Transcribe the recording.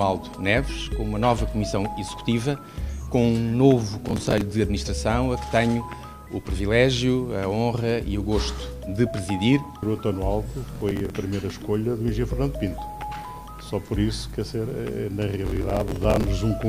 Aldo Neves, com uma nova comissão executiva, com um novo conselho de administração, a que tenho o privilégio, a honra e o gosto de presidir. O António Aldo foi a primeira escolha do engenheiro Fernando Pinto. Só por isso, que ser, eh, na realidade, dá-nos um